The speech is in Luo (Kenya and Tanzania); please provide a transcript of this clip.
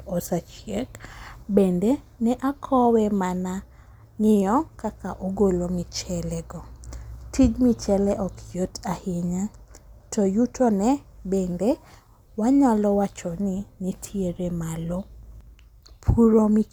osechiek, bende ne akowe mana ng'iyo kaka ogolo michelego. tij mchele ok yot ahinya to yutone bende wanyalo wacho ni nitiere malo. Puro